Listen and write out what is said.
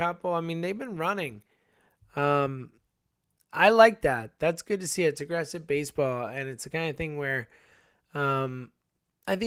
couple. I mean, they've been running. Um, I like that. That's good to see. It's aggressive baseball, and it's the kind of thing where um, I think